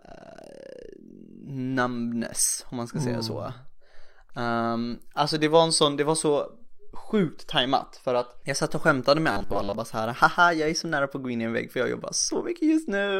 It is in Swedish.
numbness om man ska säga mm. så. Um, ehm, alltså det var en sån, det var så sjukt tajmat för att jag satt och skämtade med allt och alla och bara så här haha jag är så nära på att gå in i en vägg för jag jobbar så mycket just nu.